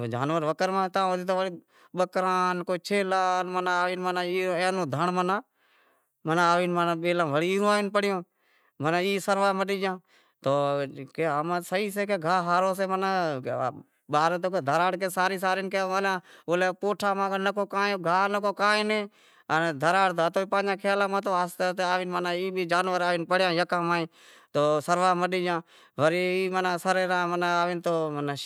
جانور ماناں بکراں کوئی چھیلاں کوئی ایوو دھنڑ ماناں ماناں وڑی بیلاں ماہ پڑیو ماناں ایئں سروا مٹی گیا تو گاہ ہارو سئے تو دھراڑ تو ساری ساری تھیا روانا پوٹھا ماں نکو گاہ نکو کائیں آن دھراڑ تو پانھنجے خیالاں ماہ ہتو آہستے آہستے ماناں ای بی جانور آئے پڑیا یکا تو سروا مٹی گیا روی ای ماناں سرے رہیا تو